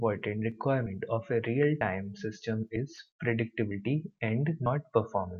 important requirement of a real-time system is predictability and not performance.